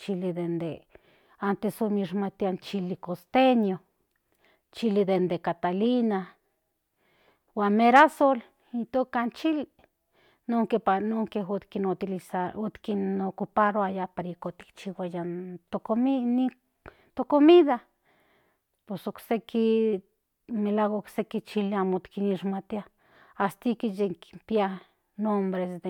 chili den de antes otishmatiaya den de costeño chili de catalina huan merazul itoka in chili nonke ocuparuaya para ikan chihhuaya to comida pues okseki melahuak okseki chili kishmatia hasta ikin kipia nombres